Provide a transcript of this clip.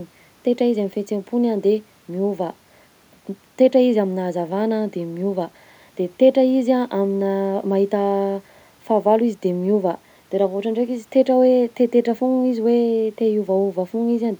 taitra izy amy fihetsem-pony a de miova, taitra izy aminà hazavana de miova de taitra izy aminà mahita fahavalo izy de miova, de raha vao ohatra ndraiky izy taitra hoe taitaitra foagna izy hoe te hiovaova foagna izy a